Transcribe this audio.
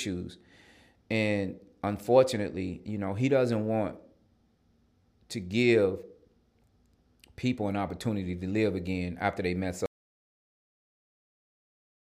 issues. And unfortunately, you know, he doesn't want to give people an opportunity to live again after they mess up,